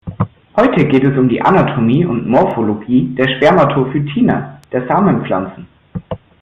Heute geht es um die Anatomie und Morphologie der Spermatophytina, der Samenpflanzen.